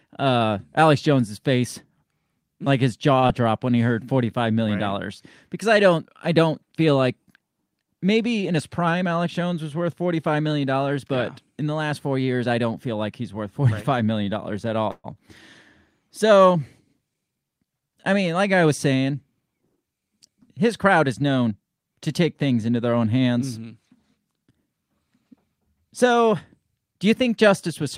uh, Alex Jones's face like his jaw drop when he heard 45 million dollars right. because i don't i don't feel like maybe in his prime, Alex Jones was worth $45 million, but yeah. in the last four years, I don't feel like he's worth forty-five right. million dollars at all. So, I mean, like I was saying, his crowd is known to take things into their own hands. Mm-hmm. So, do you think justice was